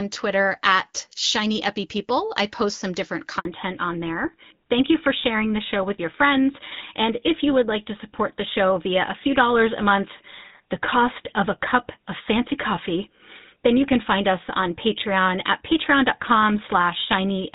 Twitter at Shiny Epi People. I post some different content on there. Thank you for sharing the show with your friends. And if you would like to support the show via a few dollars a month, the cost of a cup of fancy coffee, then you can find us on Patreon at patreon.com slash shiny